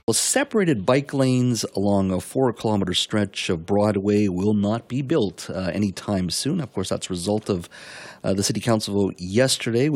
Well, separated bike lanes along a four kilometer stretch of Broadway will not be built uh, anytime soon. Of course, that's a result of uh, the City Council vote yesterday,